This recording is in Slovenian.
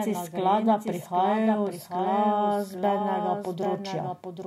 nagrajenci sklada prihajajo z glasbenega